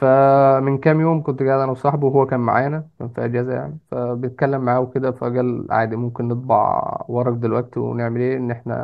فمن كام يوم كنت قاعد انا وصاحبي وهو كان معانا كان في اجازة يعني فبيتكلم معاه وكده فقال عادي ممكن نطبع ورق دلوقتي ونعمل ايه ان احنا